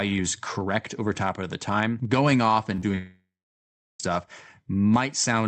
values correct over top of the time, going off and doing stuff might sound